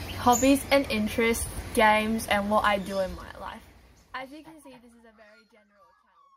hobbies and interests, games and what I do in my life. As you can see this is a very general channel